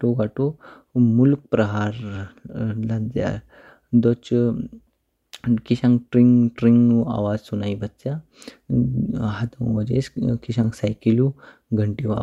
घटो मुलुक प्रहर लन्ज्या। दोच्छ किशंग त्रिंग त्रिंग ऊ आवाज सुनै बच्या। हतानु वजहस किशंग सायकलु घंटिउ